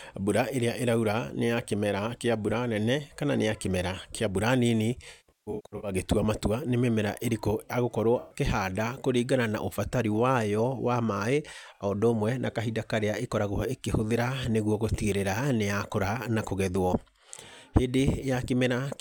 mbura ĩrĩa ĩraura nĩ ya kĩmera kĩa mbura nene kana nĩ ya kĩmera kĩa mbura nini, nĩguo gũkorwo agĩtua matua nĩ mĩmera ĩrĩkũ agũkorwo akĩhanda kũringana na ũbatari wayo wa maaĩ, o ũndũ ũmwe na kahinda karĩa ĩkoragwo ĩkĩhũthĩra nĩguo gũtigĩrĩra nĩ yakũra na kũgethwo. Hĩndĩ ya kĩmera